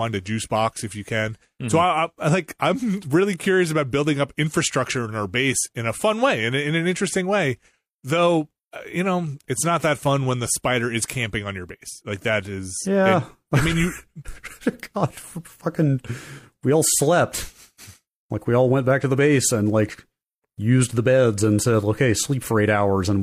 find a juice box if you can. Mm-hmm. So I, I, I, like I'm really curious about building up infrastructure in our base in a fun way in, in an interesting way, though. Uh, you know, it's not that fun when the spider is camping on your base. Like that is, yeah. It, I mean, you, God, fucking, we all slept. Like we all went back to the base and like used the beds and said, okay, sleep for eight hours and